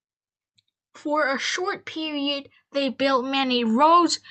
For a short period they built many roads,